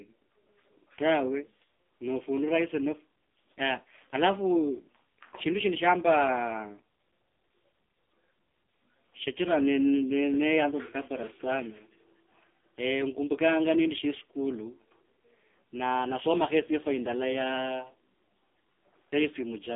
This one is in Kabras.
tawe, na fundu rahisi nifwo aah alfu shindu shindi shambao shachira neyanza likabras sana ngumbukanga nendi sheskulu, nasomokho sifa indala ya, ya isimu